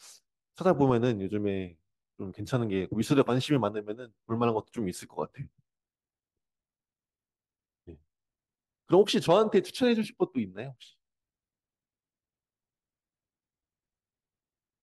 찾아보면은 요즘에 좀 괜찮은 게, 미술에 관심이 많으면은 볼만한 것도 좀 있을 것 같아요. 네. 그럼 혹시 저한테 추천해 주실 것도 있나요, 혹시?